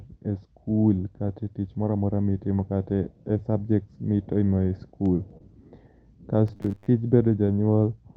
e skul kate tich moramora mitimo kata e subject mi timo e skul. Kasto tij bedo janyuol,